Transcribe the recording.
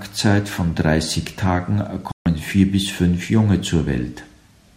Tragzeit von dreißig Tagen kommen vier bis fünf Junge zur Welt.